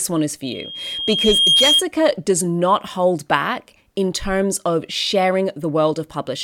one is for you. Because Jessica does not hold back in terms of sharing the world of publishing